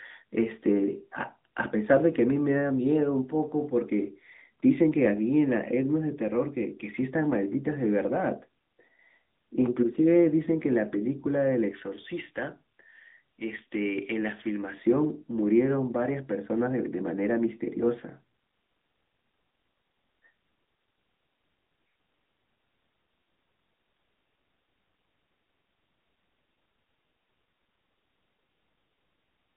Este, a, a pesar de que a mí me da miedo un poco porque dicen que aquí en la etnos de terror que, que sí están malditas de verdad. Inclusive dicen que en la película del Exorcista, este, en la filmación murieron varias personas de, de manera misteriosa.